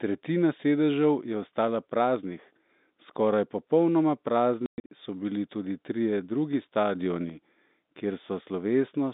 Tretjina sedežev je ostala praznih, skoraj popolnoma prazni so bili tudi trije drugi stadioni, kjer so slovesnost